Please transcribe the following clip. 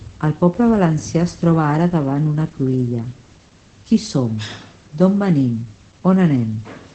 El poble valencià es troba ara davant una cruïlla: qui som, d'on venim, on anem.